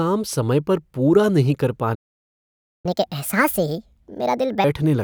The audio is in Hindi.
काम समय पर पूरा नहीं कर पाने के अहसास से ही मेरा दिल बैठने